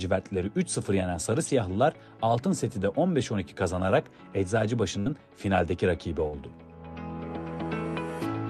lacivertleri 3-0 yenen sarı siyahlılar altın seti de 15-12 kazanarak Eczacıbaşı'nın finaldeki rakibi oldu.